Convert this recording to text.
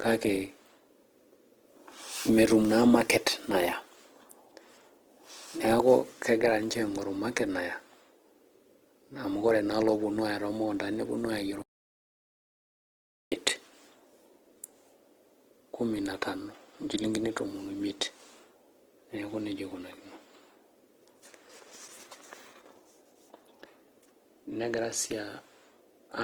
kake, metum naa market naya. Neeku kegira ninche aing'oru market naya, amu ore naa lopunu aya tomukuntani neponu ayayie orbaket kumi na tano. Inchilinkini tomon oimiet. Neeku nejia ikunakino. Negirai si